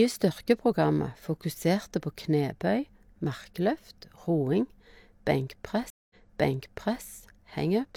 nye styrkeprogrammet fokuserte på knebøy, markløft, roing, benkpress, hang ups